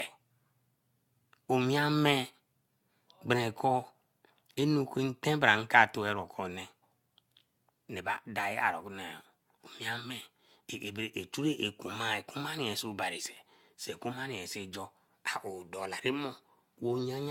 Owin ame berekor anu kinkor bra ka towari okun nee raba dieya. Echuri akun kuma ye, kuma yen so barise or kuma ye sai jor. Aowe dor arimo oyanyansi